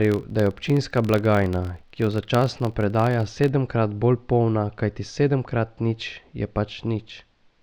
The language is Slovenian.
da je občinska blagajna, ki jo začasno predaja, sedemkrat bolj polna, kajti sedemkrat nič je pač nič.